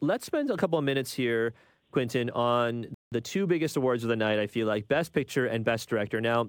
let's spend a couple of minutes here, Quentin, on the two biggest awards of the night. I feel like Best Picture and Best Director. Now,